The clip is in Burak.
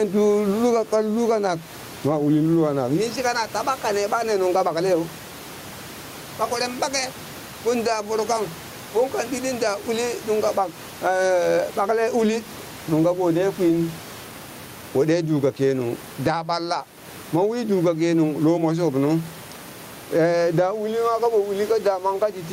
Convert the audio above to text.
du lul lul kanak mo uliu lul kanak yinshika na taɓa kane ɓa ne nungka ɓakle yo ɓa kweren ɓake ɓon da voro kang ɓon kan ɗili da uli nungka ɓak ɓakle uli nuŋ kaɓo ne kwin ɓo ɗe duka kenung da ɓalla mon wi du kakenung lomo shupnu ee da uli nwa ka ɓoi uli ka damang katitii